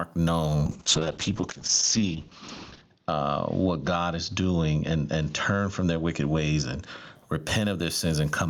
known so that people can see uh, what God is doing and and turn from their wicked ways and repent of their sins and come